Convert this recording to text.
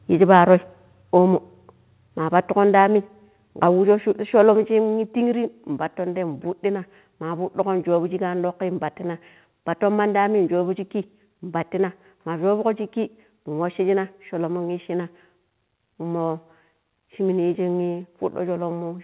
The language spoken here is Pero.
yiiji paron omo ma patigon ta ami kaujo sholomishi tinkrin paton tiye fuɗina ma fuɗiko shobo shike an doki patina paton madi ammi shobo shiki patina ma shobugo shiki in wasishina sholomn ishina imo shi mini yiiji futo sholomn